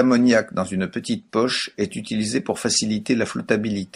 d'ammoniac dans une petite poche est utilisé pour faciliter la flottabilité.